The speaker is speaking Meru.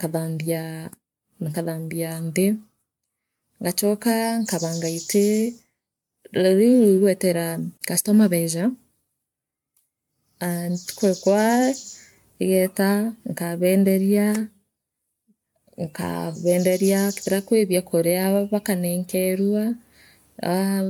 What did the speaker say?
nkathambia nkathambia ntii ngachoka nkabanga iiti rriu igweetera customer beeja aah ntuku ekwa igeeta nkaabeenderia nkaabenderia kethira kwi bia kuria bakaaneenkerua aa